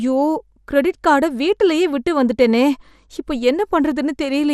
ஐயோ! கிரெடிட் கார்ட வீட்டுலேயே விட்டு வந்துட்டேனே! இப்போ என்ன பண்ணுறதுன்னு தெரியலையே!